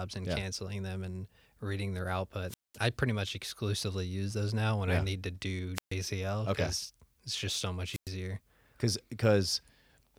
and yeah. canceling them and reading their output. I pretty much exclusively use those now when yeah. I need to do JCL because okay. it's just so much easier. Because because